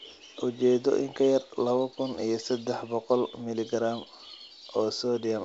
Ujeedo in ka yar lawa kuun iyo sedax boqol milligaraam oo sodium